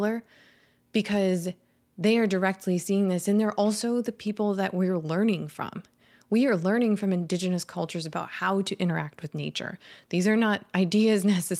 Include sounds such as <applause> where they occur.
color, because they are directly seeing this and they're also the people that we're learning from. We are learning from indigenous cultures about how to interact with nature. These are not <laughs> ideas